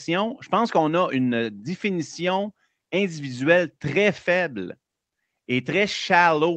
je pense qu'on a une définition individuelle très faible est très shallow